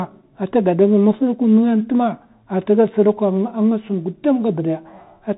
ata gadang maf dok nènga ntma ata gad sdokwa a nga sun gudam gabadaya